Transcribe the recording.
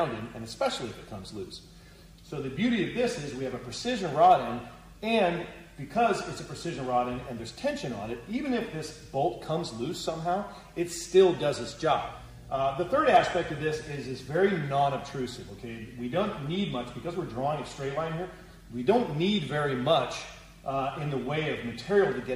in, and especially if it comes loose. So the beauty of this is we have a precision rod end, and because it's a precision rod end and there's tension on it, even if this bolt comes loose somehow, it still does its job. Uh, the third aspect of this is it's very non-obtrusive. Okay, we don't need much because we're drawing a straight line here. We don't need very much uh, in the way of material to get